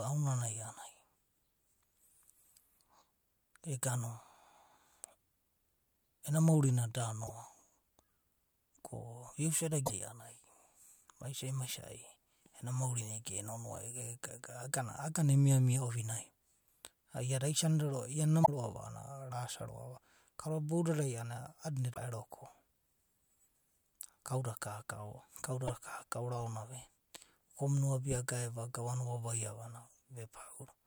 aonanai a’anai eganu, ena mavina da nonoa ko viusauda a’anana ena maurina ega e’nonoa, iagana emia emia ovinai va. Iada aisanida roa’va. iana ena roa. va a’anana arasoana kauda bod dadai ero ko kauu da kaka. kau kaka. uko muna o’abia gae’ua gava na ova vaiava a’anana ve paura.